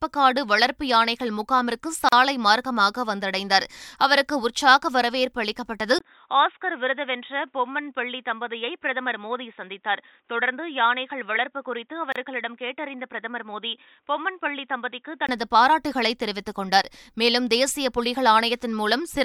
தெப்பக்காடு வளர்ப்பு யானைகள் முகாமிற்கு சாலை மார்க்கமாக வந்தடைந்தார் அவருக்கு உற்சாக வரவேற்பு அளிக்கப்பட்டது ஆஸ்கர் விருது வென்ற பொம்மன் பள்ளி தம்பதியை பிரதமர் மோடி சந்தித்தார் தொடர்ந்து யானைகள் வளர்ப்பு குறித்து அவர்களிடம் கேட்டறிந்த பிரதமர் மோடி பொம்மன் பள்ளி தம்பதிக்கு தனது பாராட்டுகளை தெரிவித்துக் கொண்டார் மேலும் தேசிய புலிகள் ஆணையத்தின் மூலம்